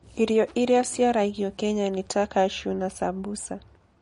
Irio iria ciaragio Kenya nĩ ta cashew na sambusa.